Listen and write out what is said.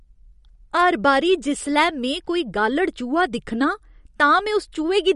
हर बारी जिसलै में कोई गालढ़ चूहा दिक्खनां, तां में उस चूहे गी